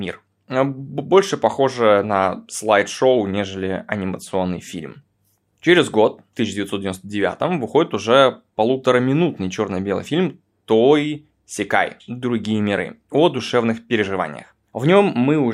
мир». Э, больше похоже на слайд-шоу, нежели анимационный фильм. Через год, в 1999 выходит уже полутораминутный черно-белый фильм «Той Сикай. Другие миры» о душевных переживаниях. В нем мы уже